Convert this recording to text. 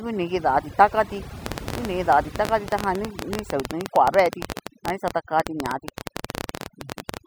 ngu ni kidatí takatí ngu ni kidati takati ta jan ni nixa nikua veetí, jan ni xatakati ñati u jum.